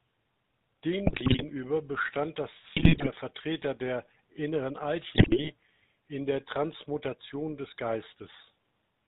Demgegenüber bestand das Ziel der Vertreter der "inneren Alchemie" in der Transmutation des Geistes.